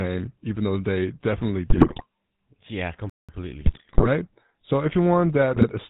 same even though they definitely do yeah completely right so if you want that that